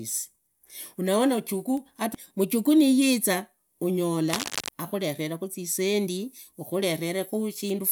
sisi unaona wajukuu mujakuu niyiza unyola akhuverekhu zisendi, ukhurerekhu shindu